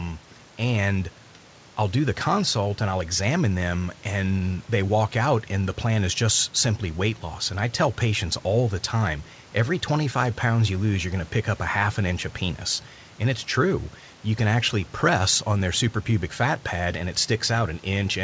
and I'll do the consult and I'll examine them and they walk out and the plan is just simply weight loss. And I tell patients all the time, every 25 pounds you lose, you're going to pick up a half an inch of penis. And it's true. You can actually press on their suprapubic fat pad and it sticks out an inch,